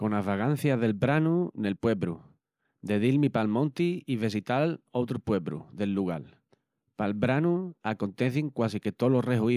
Conas vagancias del branu nel puebru, de dil-mi pal monti i vesital otrus puebrus del lugal. Pal branu acontecin quasique tolos rehuijus